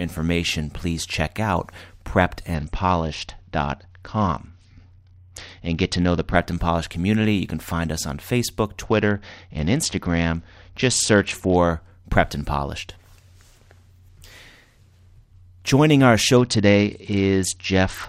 information, please check out preppedandpolished.com. And get to know the Prepped and Polished community. You can find us on Facebook, Twitter, and Instagram. Just search for prepped and polished. Joining our show today is Jeff